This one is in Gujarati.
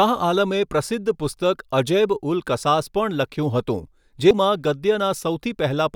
શાહ આલમે પ્રસિદ્ધ પુસ્તક અજૈબ ઉલ કસાસ પણ લખ્યું હતું, જે ઉર્દૂમાં ગદ્યનાં સૌથી પહેલા